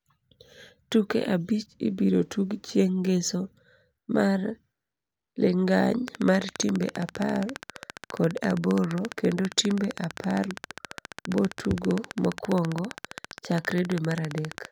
tuke abich ibiro tug chieng ngeso mar lingany mar timbe apar kod aboro kendo timbe apar bo tugo mokuongo chakre dwe mar adek